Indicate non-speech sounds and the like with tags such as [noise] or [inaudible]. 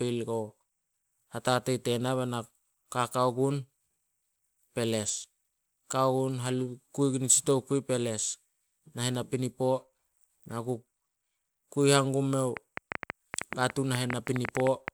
peil guo hatatei tena be na kaka gun, peles. Kao gun, [unintelligible] kui gun nitsi tokui peles. Nahen napinipo, na ku kui hangum meo katuun nahen napinipo,